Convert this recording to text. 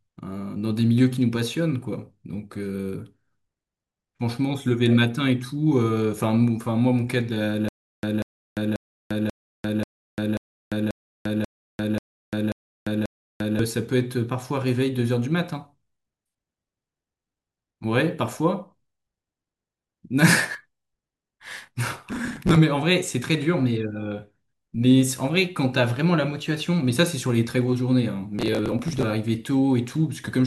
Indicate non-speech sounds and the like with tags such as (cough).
un- dans des milieux qui nous passionnent, quoi. Donc, euh, franchement, se lever le matin et tout, euh, enfin, mou- enfin, moi, mon cas de la, la euh, ça peut être parfois réveil 2 heures du matin. Ouais, parfois. (laughs) Non, mais en vrai, c'est très dur, mais, euh, mais c- en vrai, quand t'as vraiment la motivation, mais ça, c'est sur les très grosses journées, hein. mais euh, en plus, je dois arriver tôt et tout, parce que comme